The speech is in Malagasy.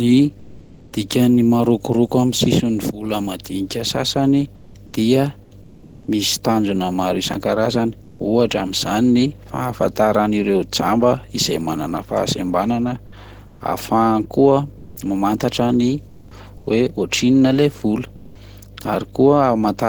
Ny dikany marokoroko amin'ny sisin'ny vola madinika sasany dia misy tanjona maro isan-karazany ohatra amin'izany ny fahafantaran'ireo jamba izay manana fahasebanana ahafahany koa mamantatra ny hoe ohatrinona le vola ary ko amatarana